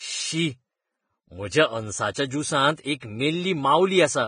शी! म्हज्या अनसाच्या ज्युसांत एक मेल्ली मावली आसा.